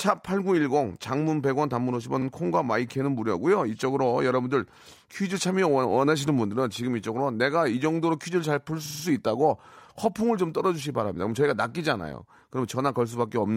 샵8910 장문 100원 단문 50원 콩과 마이크는 무료고요. 이쪽으로 여러분들 퀴즈 참여 원하시는 분들은 지금 이쪽으로 내가 이 정도로 퀴즈를 잘 풀 수 있다고 허풍을 좀 떨어주시기 바랍니다. 그럼 저희가 낚이잖아요. 그럼 전화 걸 수밖에